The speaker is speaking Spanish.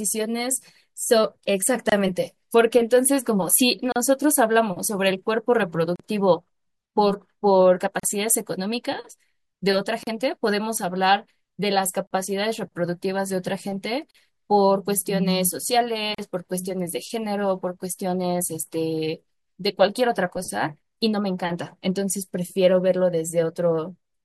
decisiones, so exactamente, porque entonces como si nosotros hablamos sobre el cuerpo reproductivo por, por capacidades económicas de otra gente, podemos hablar de las capacidades reproductivas de otra gente por cuestiones sociales, por cuestiones de género, por cuestiones este, de cualquier otra cosa y no me encanta. Entonces prefiero verlo desde otro